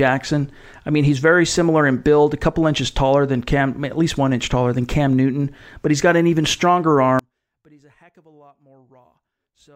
Jackson. I mean, he's very similar in build, a couple inches taller than Cam, at least one inch taller than Cam Newton, but he's got an even stronger arm, but he's a heck of a lot more raw. So,